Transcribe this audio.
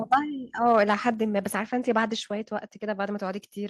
والله اه الى حد ما بس عارفة انت بعد شوية وقت كده بعد ما تقعدي كتير